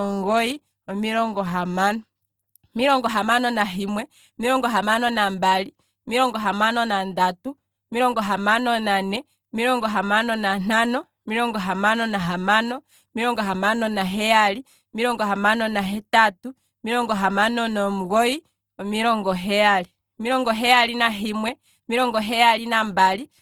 nomugoyi, omilongo ntano, omilongo hamano nahimwe, omilongo hamano nambali, omilongo hamano nandatu, omilongo hamano nane, omilongo hamano nantano, omilongo hamano nahamano, omilongo hamano naheyali, omilongo hamano nahetatu, omilongo hamano nomugoyi, omilongo heyali, omilongo heyali nahimwe, omilongo heyali nambali,